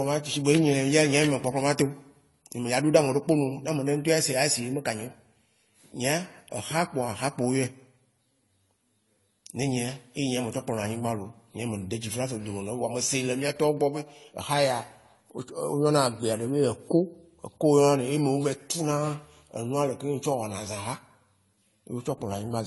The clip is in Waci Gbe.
kpɔkplɔma, shigbe be nye nènèa nye me le kpɔkplɔma teo, nye me ɖza ɖo ɖe ameɖekpe nuo, ne ameɖe ŋtɔ a si a sí. Me kã nyao. Nyea, exa kpoa exa kpo o yɔɛ ne nyea eye me tsɔ kplɔna anyigbã loo. Nye me de difference dodome nawo voa, me se le miatɔwo gbɔ be, exa ya, o yɔna egbeaɖe be eko. Eko o yɔna nɛ. Eme o vayi tsuna enua le keŋ tsɔ wɔna zãxa ye o tsɔ kplɔna anyigbã